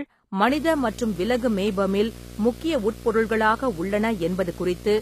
மனித மற்றும் விலகு மெய்பமில் முக்கிய உட்பொருள்களாக உள்ளன என்பது குறித்து